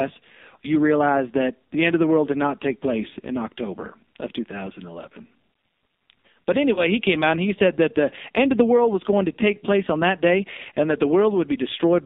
you realize that the end of the world did not take place in October of 2011. But anyway, he came out and he said that the end of the world was going to take place on that day and that the world would be destroyed